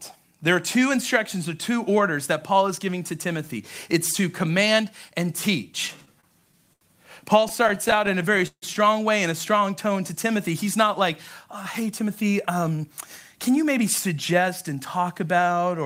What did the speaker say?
There are two instructions or two orders that Paul is giving to Timothy it's to command and teach. Paul starts out in a very strong way, in a strong tone to Timothy. He's not like, oh, hey, Timothy, um, can you maybe suggest and talk about,